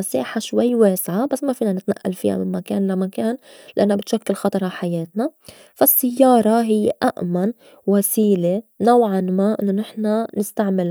مساحة شوي واسعة بس ما فينا نتنئّل فيا من مكان لا مكان لأنّا بتشكّل خطر عحياتنا. فا السيّارة هيّ أئمن وسيلة نوعاً ما إنّو نحن نستعملا